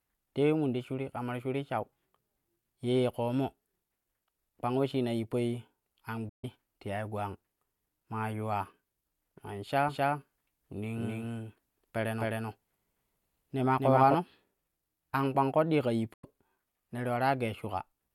Te ule min ti shuri, kama ti shurii shau yee koomo, kpang uleshina yippa an t yai gwang, maa yuula no an kpang ƙoɗɗii ka yippa ne ti ularai gee shuƙa,